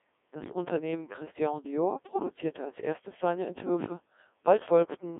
Das Unternehmen Christian Dior produzierte als erstes seine Entwürfe, bald folgten